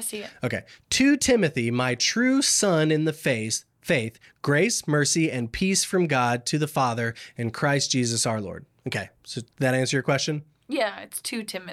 see it. Okay. To Timothy, my true son in the faith, faith, grace, mercy, and peace from God to the Father and Christ Jesus our Lord. Okay. So that answer your question? Yeah, it's to